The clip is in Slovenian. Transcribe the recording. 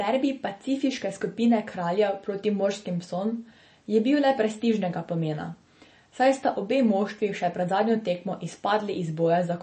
Derbi pacifiške skupine kraljev proti morskim psom je bil le prestižnega pomena, saj sta obe moštvi še pred zadnjo tekmo izpadli iz bojev za